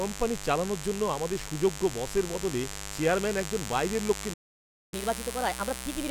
company চালানোর জন্য আমাদের সুযোগ্য বসের বদলে চেয়ারম্যান একজন বাইরের লোককে নির্বাচিত করায় আমরা তিতিবিরক্ত